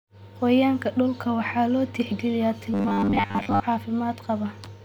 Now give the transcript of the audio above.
Gooryaanka dhulka waxa loo tixgaliyaa tilmaame carro caafimaad qaba.